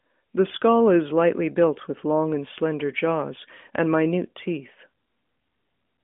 The skull is lightly built with long and slender jaws and minute teeth.